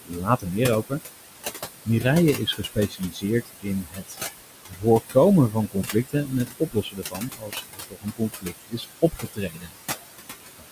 later meer over. Mireille is gespecialiseerd in het voorkomen van conflicten en het oplossen daarvan als er toch een conflict is opgetreden. Nou,